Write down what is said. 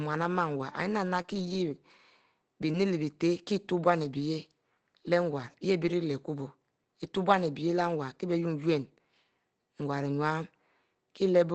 mu àm nwarr nap-nap kie yah bie bienah leh bieteh kie utub nua leh nuuarr utab bnua abie yeh leh nwarr yeh abie iri arie leh akubo. Kie lehbo